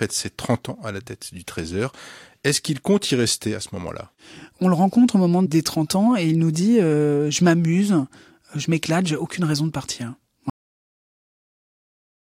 fête ses 30 ans à la tête du Trésor. Est-ce qu'il compte y rester à ce moment-là On le rencontre au moment des 30 ans et il nous dit euh, Je m'amuse, je m'éclate, j'ai aucune raison de partir.